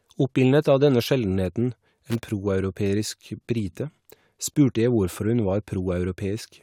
Oppildnet av denne sjeldenheten - en proeuropeisk brite - spurte jeg hvorfor hun var proeuropeisk.